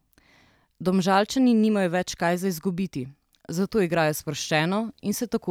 Domžalčani nimajo več kaj za izgubiti, zato igrajo sproščeno in se tako